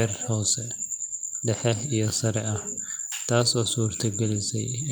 hoose, dhexe iyo sare ah, taasoo suurtagelisay